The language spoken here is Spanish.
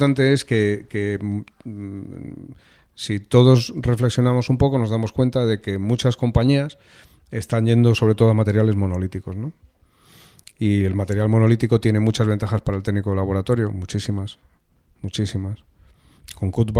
importante es que, mm, si todos reflexionamos un poco nos damos cuenta de que muchas compañías están yendo sobre todo a materiales monolíticos, ¿no? Y el material monolítico tiene muchas ventajas para el técnico de laboratorio, muchísimas, muchísimas. Con cutback,